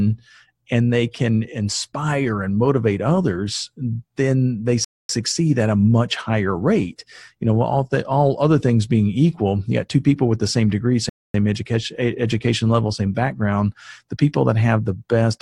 and they can inspire and motivate others, then they succeed at a much higher rate. You know, all th- all other things being equal, you got two people with the same degree, same education education level, same background. The people that have the best,